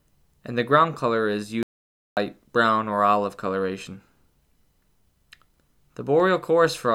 and the ground color is usually light brown or olive coloration. The boreal chorus